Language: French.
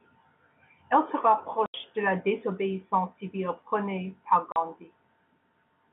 Elle se rapproche de la désobéissance civile prônée par Gandhi.